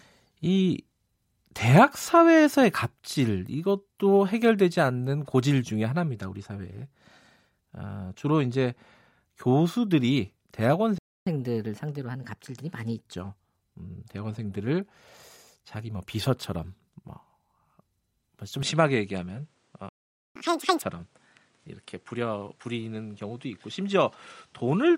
이 대학 사회에서의 갑질 이것도 해결되지 않는 고질 중의 하나입니다. 우리 사회에 아, 주로 이제 교수들이 대학원생들을 상대로 하는 갑질들이 많이 있죠. 음, 대학원생들을 자기 뭐 비서처럼 좀 심하게 얘기하면 어, 하인 하인처럼 이렇게 부려 부리는 경우도 있고 심지어 돈을